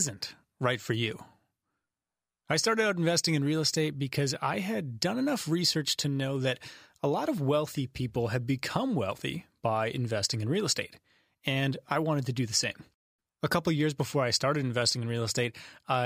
isn't right for you? I started out investing in real estate because I had done enough research to know that a lot of wealthy people have become wealthy by investing in real estate. And I wanted to do the same a couple years before I started investing in real estate, I